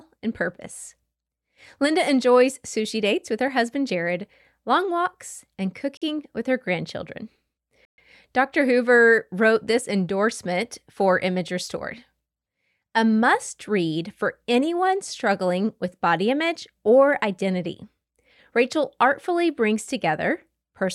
and purpose. Linda enjoys sushi dates with her husband Jared, long walks, and cooking with her grandchildren. Dr. Hoover wrote this endorsement for Image Restored a must read for anyone struggling with body image or identity. Rachael artfully brings together